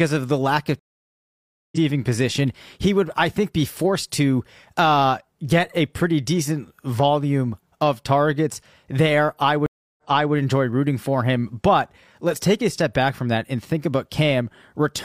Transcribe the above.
of the lack of receiving position. He would, I think, be forced to uh, get a pretty decent volume of targets there. I would enjoy rooting for him. But let's take a step back from that and think about Cam returning